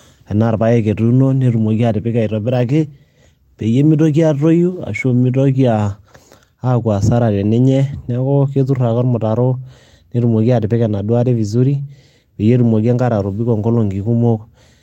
enaa irpaek etuuno netumoki atipika aitobiraki peyie mitoki aatoyu ashu mitoki aa aaku hasara te ninye, neeku ketur ake ormutaro netumoki atipika enaa duo are vizuri peyie etumoki enkare atobiko nkolong'i kumok